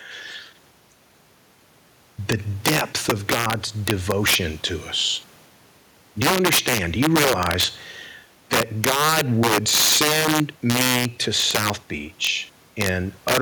the depth of God's devotion to us. Do you understand? Do you realize that God would send me to South Beach and